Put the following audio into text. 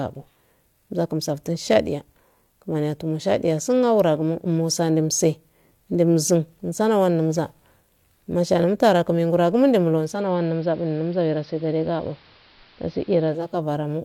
mosani mse mumzun musanawa numza musha mutara kuma ngorowa zabun dsi kira zakabaramu